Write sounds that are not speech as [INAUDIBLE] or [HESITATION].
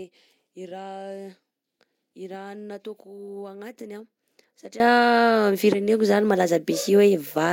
[HESITATION] raha i raha hanina ataoko agnatiny a satria amin'ny fireneko zany malaza aby sy hoe